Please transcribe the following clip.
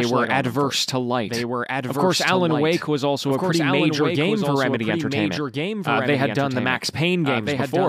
flashlight on them first. They were adverse to light. Of course, Alan Wake was also a pretty major game for Remedy Entertainment. Uh, they had done